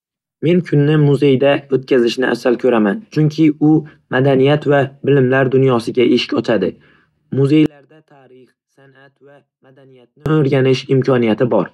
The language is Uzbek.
Men kunni muzeyda o'tkazishni afzal ko'raman, chunki u madaniyat va bilimlar dunyosiga eshik ochadi. Muzeylarda tarix, san'at va madaniyatni o'rganish imkoniyati bor.